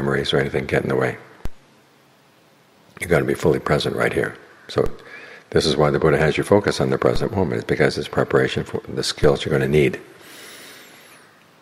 memories or anything get in the way. You've got to be fully present right here. So this is why the Buddha has you focus on the present moment, it's because it's preparation for the skills you're going to need